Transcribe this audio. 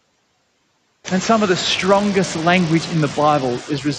And some of the strongest language in the Bible is